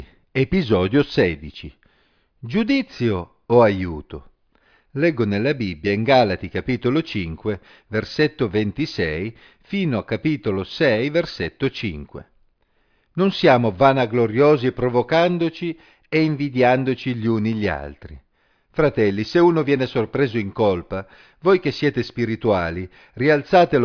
episodio 16. Giudizio o aiuto? Leggo nella Bibbia in Galati capitolo 5, versetto 26, fino a capitolo 6, versetto 5. Non siamo vanagloriosi provocandoci e invidiandoci gli uni gli altri. Fratelli, se uno viene sorpreso in colpa, voi che siete spirituali, rialzatelo